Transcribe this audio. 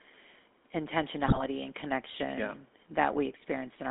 intentionality and connection yeah. that we experienced in our